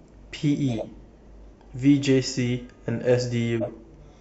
P E V J C and S D U